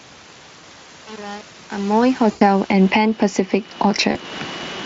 Beach Villas Amoy Hotel and Pan Pacific Orchard